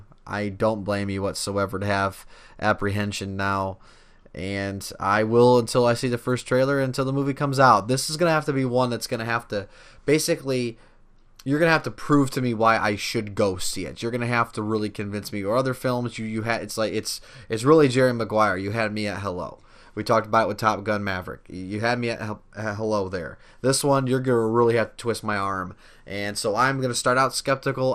I don't blame you whatsoever to have apprehension now. And I will until I see the first trailer, until the movie comes out. This is going to have to be one that's going to have to basically you're gonna have to prove to me why I should go see it. You're gonna have to really convince me. Or other films, you you had it's like it's it's really Jerry Maguire. You had me at hello. We talked about it with Top Gun Maverick. You had me at, hello there. This one, you're gonna really have to twist my arm. And so I'm gonna start out skeptical.